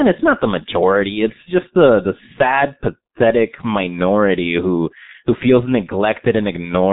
it's not the majority. It's just the the sad, pathetic minority who who feels neglected and ignored,